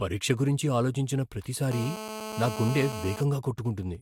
పరీక్ష గురించి ఆలోచించిన ప్రతిసారీ నా గుండె వేగంగా కొట్టుకుంటుంది.